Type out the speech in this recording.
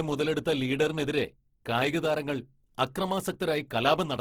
മുതലെടുത്ത ലീഡറിനെതിരെ കായിക താരങ്ങൾ അക്രമാസക്തരായി കലാപം